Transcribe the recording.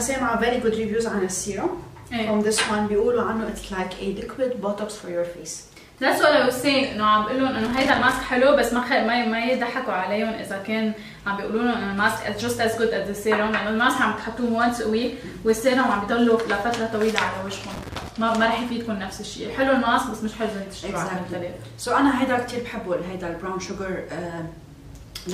سامعة very good reviews عن السيرم from this one بيقولوا عنه it's like a liquid botox for your face That's what I was saying انه عم بقول لهم انه هيدا الماسك حلو بس ما ما ما يضحكوا عليهم اذا كان عم بيقولوا لهم انه الماسك is just as good as the serum لانه الماسك عم تحطوه once a week والسيروم عم بيضلوا لفتره طويله على وجهكم ما ما رح يفيدكم نفس الشيء حلو الماسك بس مش حلو زي تشتروا exactly. سو so انا هيدا كثير بحبه هيدا البراون شوجر